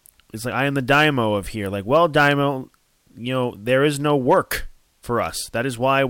it's like I am the Daimyo of here. Like, well, Daimyo, you know, there is no work for us. That is why